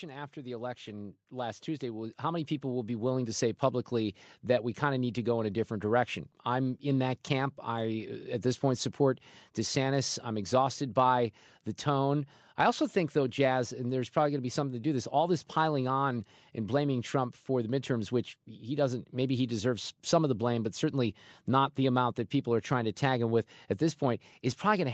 after the election last Tuesday was how many people will be willing to say publicly that we kind of need to go in a different direction. I'm in that camp. I uh, at this point support DeSantis. I'm exhausted by the tone. I also think, though, Jazz, and there's probably going to be something to do this, all this piling on and blaming Trump for the midterms, which he doesn't, maybe he deserves some of the blame, but certainly not the amount that people are trying to tag him with at this point, is probably going to